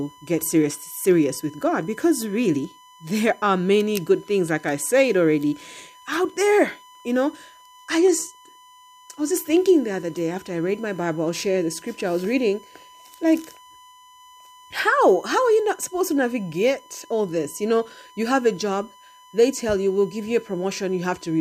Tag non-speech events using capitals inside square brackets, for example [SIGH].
get serious serious with God? Because really, [LAUGHS] there are many good things, like I said already, out there. You know, I just I was just thinking the other day after I read my Bible, I'll share the scripture I was reading. Like how? How are you not supposed to navigate all this? You know, you have a job, they tell you, we'll give you a promotion, you have to